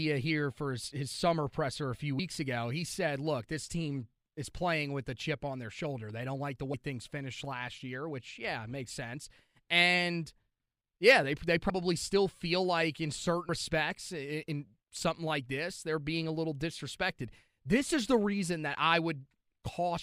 here for his, his summer presser a few weeks ago, he said, "Look, this team is playing with a chip on their shoulder. They don't like the way things finished last year, which yeah, makes sense. And yeah, they they probably still feel like in certain respects in, in something like this, they're being a little disrespected. This is the reason that I would caution